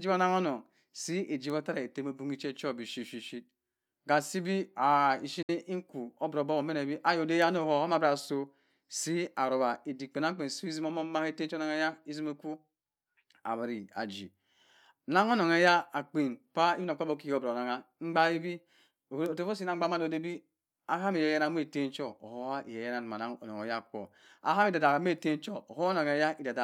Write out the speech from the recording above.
ijibah anang oneng si ejiwa otereh etem che cho bi shi ship ship kasi bi ah osheni nkwu obaro obok obene bi ayo odeyan hoɧ obora aso si arawah edick epenah pen sisim omo mma heh etem cho enya etimi ekwu ewere aji nungho oneng eya akpen pah obinokpabi kebeh onungba mbahebi otofoh osi nah gbaak mah ode ni ahawi waneh heh etem cho ohoha iyaha hoyakwo ahami ididagha meh etem cho ihoha enenye idadaha